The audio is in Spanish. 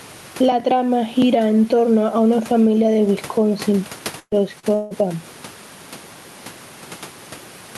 La trama gira en torno a una familia de Wisconsin, los Cunningham.